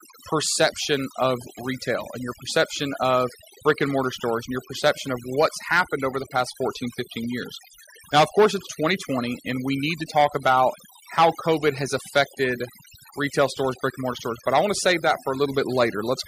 perception of retail and your perception of brick and mortar stores and your perception of what's happened over the past 14, 15 years. Now, of course, it's 2020, and we need to talk about how COVID has affected retail stores, brick and mortar stores, but I want to save that for a little bit later. Let's